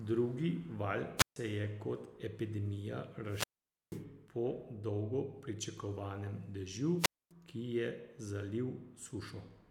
Drugi val se je kot epidemija po dolgo pričakovanem dežju, ki je zalil sušo.